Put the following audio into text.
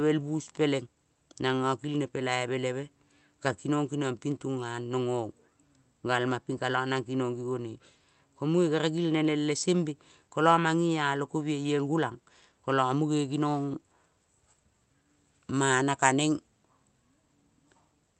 bel bush peleng nango kilre polaibe lebe ka kinong ping tungang oong galma pingka lamong nang kinong ngi gore. Munge kere gil re neng le see mbe kolo mange alo kobiaia gulang. Kolo munge ginong